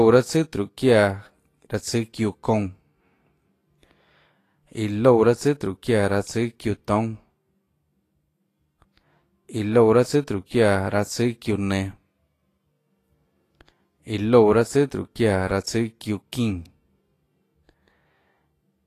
loúã raâ tsùàtróhå çiáã tsùâ çiúã kounã, iã loúã raâ tsùà tróhå çiáã tsùâ çiúã toúnâ, iã loúã raâ tsùà tróhå çiáã tsùâ çiúã nenå, iã loúã raâ tsùà tróhå çiáã tsùâ çiúã çínã,